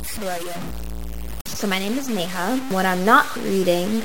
What about you? So, my name is Neha. When I'm not reading,